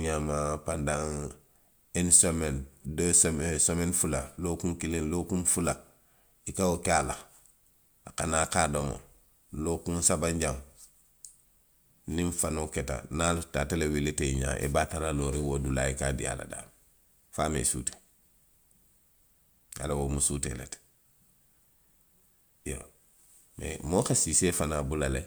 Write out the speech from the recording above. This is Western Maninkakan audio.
ňaama pandaw ini someeni, doo someeni, someeni fula, lookuŋ kiliŋ, lookuŋ fula, i ka wo ke a la. a ka naa ka a domo, lookuŋ sabanjaŋo, niŋ fanoo keta niŋ a ye a tara ate wulita ite ňaa, i be a tara looriw wo dulaa i ka a dii a la daamiw, fo a maŋ i suutee. I ye a loŋ wo mu suutee le ti; iyoo, moo ka siisee fanaŋ bula le,